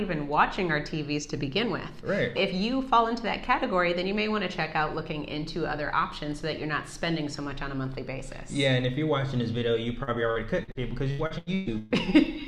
even watching our TVs to begin with. Right. If you fall into that category, then you may want to check out looking into other options so that you're not spending so much on a monthly basis. Yeah, and if you're watching this video, you probably already cut the cable because you're watching YouTube.